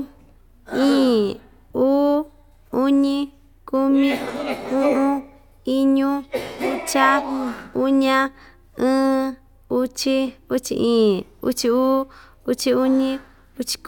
iin, uu, uñi, kumi, uꞌun, iñu ucha, uña, ɨɨn, uchi, uchi iin, uchi uu, uchi uñi, uchi